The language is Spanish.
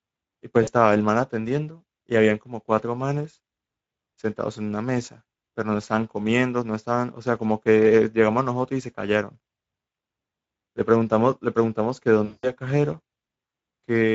Y pues estaba el man atendiendo y habían como cuatro manes sentados en una mesa, pero no estaban comiendo, no estaban, o sea, como que eh, llegamos nosotros y se callaron. Le preguntamos, le preguntamos que dónde cajero,